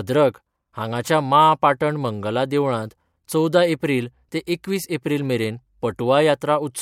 भद्रक हांगाच्या माँ पाटण मंगला देवळांत चवदा एप्रिल ते एकवीस एप्रिल मेरेन पटुआ यात्रा उत्सव